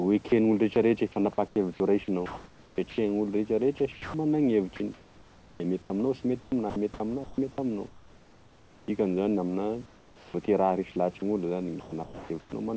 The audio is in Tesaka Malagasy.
hoekeny gn'olo retraretre fanapaha-kevitro raisinao satria gn'olo retraretre magna gn'hevitrany e mety aminao sy mety aminay mety amina sy mety aminao dikan'izany amina sy voatery aharesy lahatry gn'olo gne fanapaha-kevitrinao